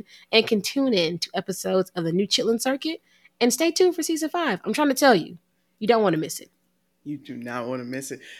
and can tune in to episodes of the new Chitlin Circuit. And stay tuned for season five. I'm trying to tell you, you don't want to miss it. You do not want to miss it.